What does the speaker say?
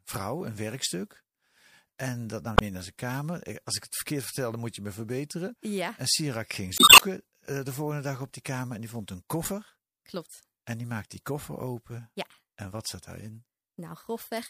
vrouw, een werkstuk. En dat nam mee naar zijn kamer. Als ik het verkeerd vertelde, moet je me verbeteren. Ja. En Sirak ging zoeken eh, de volgende dag op die kamer en die vond een koffer. Klopt. En die maakt die koffer open. Ja. En wat zat daarin? Nou, grofweg